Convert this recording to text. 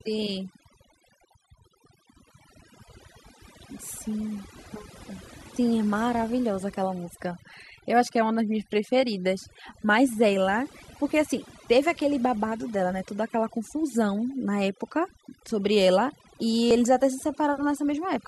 sim. Sim, nossa. Sim, é maravilhosa aquela música. Eu acho que é uma das minhas preferidas. Mas ela, porque assim, teve aquele babado dela, né? Toda aquela confusão na época sobre ela. E eles até se separaram nessa mesma época,